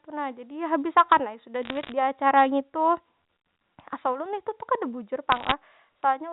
nah. Jadi habis akan ai sudah duit di acara ngitu. Asa ulun itu tuh kada bujur pang lah. Soalnya